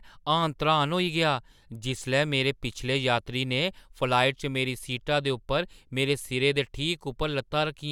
हाण-त्राण होई गेआ जिसलै मेरे पिछड़े यात्री ने फ्लाइट च मेरी सीटा दे उप्पर मेरे सिरै दे ठीक उप्पर लत्तां रक्खियां!